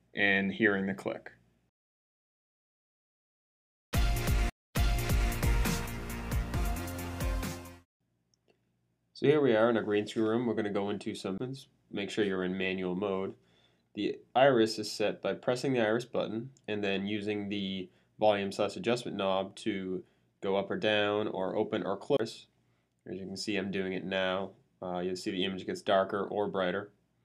and hearing the click. So here we are in our green screen room. We're going to go into some adjustments. Make sure you're in manual mode. The iris is set by pressing the iris button and then using the volume slash adjustment knob to go up or down or open or close iris. As you can see I'm doing it now. Uh, you'll see the image gets darker or brighter.